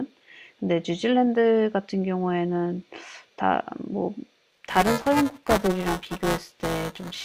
근데 뉴질랜드 같은 경우에는 다 뭐 다른 서양 국가들이랑 비교했을 때 좀